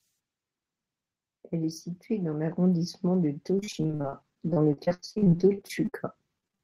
Elle est située dans l'arrondissement de Toshima, dans le quartier d'Ōtsuka.